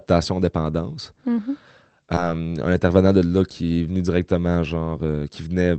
réadaptation dépendance. Mm-hmm. Euh, un intervenant de là qui est venu directement, genre, euh, qui venait